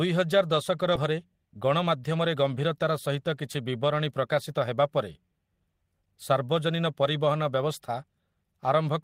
ଦୁଇହଜାର ଦଶକର ପ୍ରାରମ୍ଭରେ ଗଣମାଧ୍ୟମରେ ଗମ୍ଭୀରତାର ସହିତ କିଛି ବିବରଣୀ ପ୍ରକାଶିତ ହେବାପରେ ସାର୍ବଜନୀନ ପରିବହନ ବ୍ୟବସ୍ଥା ଆରମ୍ଭ